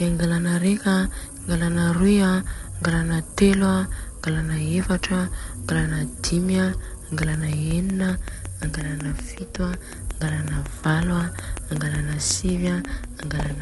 angalana reka an, de angalana roy an, angalana telo an, angalana efatra an, angalana dimy an, angalana enina an, angalana fito an, angalana valo an, angalana sivy an, angalana